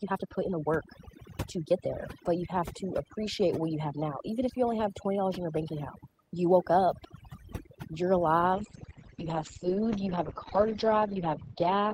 you have to put in the work to get there, but you have to appreciate what you have now. Even if you only have $20 in your bank account, you woke up, you're alive, you have food, you have a car to drive, you have gas,